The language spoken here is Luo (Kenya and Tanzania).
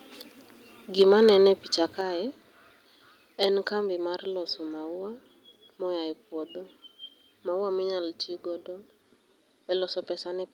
Gima neno e picha kae en kambi mar loso maua moyaye puodho, maua minyalo tii godo e loso pesa ne